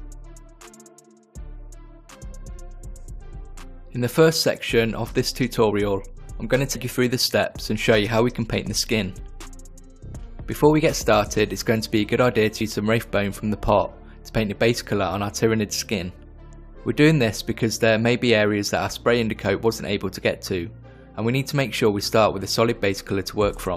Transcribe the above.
In the first section of this tutorial, I'm going to take you through the steps and show you how we can paint the skin. Before we get started, it's going to be a good idea to use some Wraithbone from the pot to paint a base colour on our Tyranid skin. We're doing this because there may be areas that our spray undercoat wasn't able to get to, and we need to make sure we start with a solid base colour to work from.